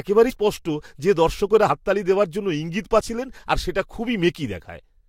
একেবারেই স্পষ্ট যে দর্শকরা হাততালি দেওয়ার জন্য ইঙ্গিত পাচ্ছিলেন আর সেটা খুবই মেকি দেখায়।